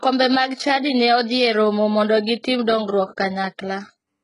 Jokombe mag chadi ne odhi e romo mondo gitim dongruok kanyakla.